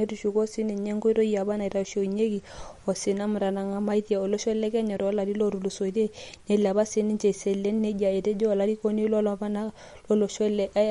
netushuko sininye ingoitoi apa naitayunyiaki osina nnatangamatia olosho le Kenya too larini otulusoitia, neilepa sininche isilen," nejia etejo enkarikoni oolaparanak lolosho le Kenya